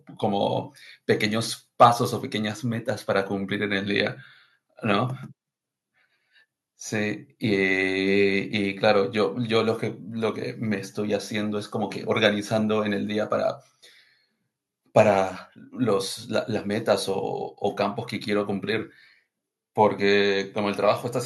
como pequeños pasos o pequeñas metas para cumplir en el día, ¿no? Sí, y, y claro, yo, yo lo que, lo que me estoy haciendo es como que organizando en el día para, para los, la- las metas o, o campos que quiero cumplir. porque como el trabajo está